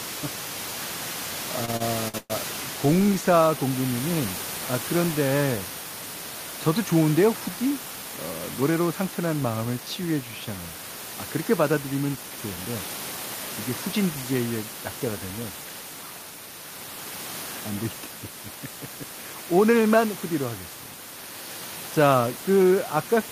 아, 0409님이, 아, 그런데 저도 좋은데요, 후디? 어, 노래로 상처난 마음을 치유해 주시잖아요. 아, 그렇게 받아들이면 좋은데, 이게 후진 DJ의 약자가 되면 안 되기 때문에 오늘만 후디로 하겠습니다. 자, 그 아까